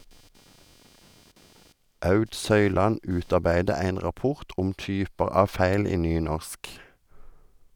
Aud Søyland utarbeidde ein rapport om typar av feil i nynorsk.